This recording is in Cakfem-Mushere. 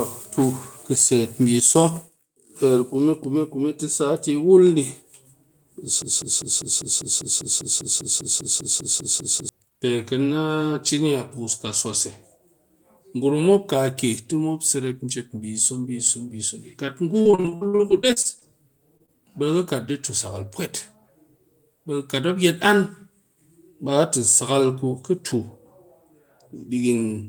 sakal kɨ set biso ter kume-kume ti sati wul di be pe ka naa cini a puus kasuwa se ngurum mop ka ki ti mop serep njep biso di kat ngu ku ni ku luu des be ki kat di tu sakal pwet to kat dang mop yet an be a ti sakal ku ka tu yi